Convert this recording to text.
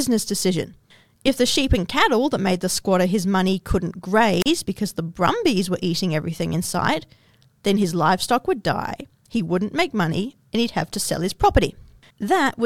business decision. If the sheep and cattle that made the squatter his money couldn't graze because the brumbies were eating everything in sight, then his livestock would die, he wouldn't make money, and he'd have to sell his property. That would